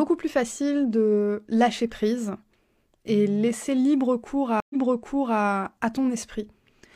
beaucoup plus facile de lâcher prise, et laisser libre cours à, ton esprit.